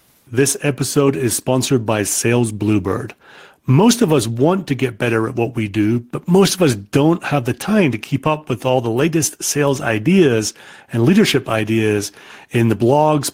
This episode is sponsored by Sales Bluebird. Most of us want to get better at what we do, but most of us don't have the time to keep up with all the latest sales ideas and leadership ideas in the blogs,